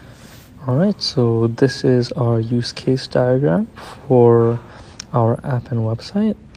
Alright, so this is our use case diagram for our app and website,